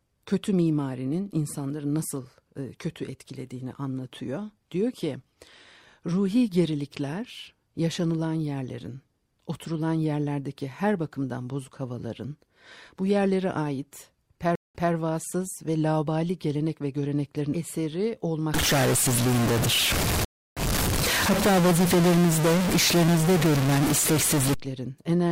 kötü mimarinin insanları nasıl e, kötü etkilediğini anlatıyor. Diyor ki ruhi gerilikler yaşanılan yerlerin, oturulan yerlerdeki her bakımdan bozuk havaların, bu yerlere ait pervasız ve labali gelenek ve göreneklerin eseri olmak çaresizliğindedir. Hatta vazifelerimizde, işlerimizde görülen isteksizliklerin, enerji